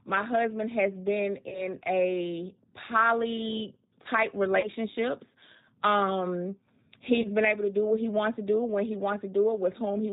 My husband has been in a poly type relationships. Um He's been able to do what he wants to do when he wants to do it, with whom he